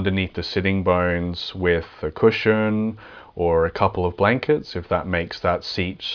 underneath the sitting bones with a cushion or a couple of blankets if that makes that seat